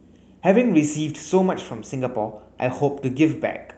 having received so much from Singapore I hope to give back